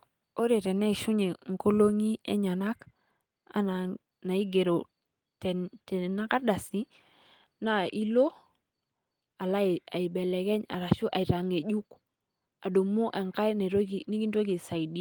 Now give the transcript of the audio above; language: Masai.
ore tene ishunye inkolongi enyenak ena naigero tena kardasi na ilo alo aibelekeny ashu aitang'ejuk adung'u enkae nikintoki aisaidia